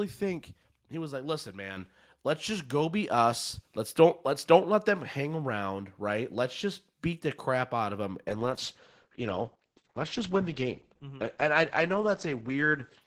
think he was like, listen, man, let's just go be us. Let's don't let's don't let them hang around, right? Let's just beat the crap out of them and let's, you know, let's just win the game Mm-hmm. And I, I know that's a weird